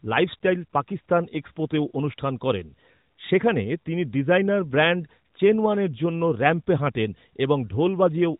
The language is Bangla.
লাইফস্টাইল পাকিস্তান এক্সপোতেও অনুষ্ঠান করেন, যেখানে তিনি ডিজাইনার ব্র্যান্ড চেনওয়ানের জন্য র‍্যাম্পে হাঁটেন এবং ঢোল বাজিয়েও